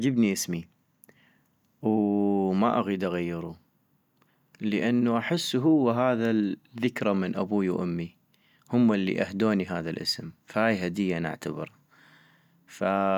يعجبني اسمي ، اوو ما اغيد اغيرو، لانو احسو هو هذا الذكرى من ابوي وامي ، همه الي اهدوني هذا الاسم، فهاي هدية انا اعتبرا، فااا